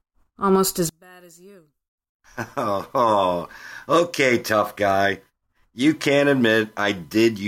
Almost as bad as you. oh, okay, tough guy. You can't admit I did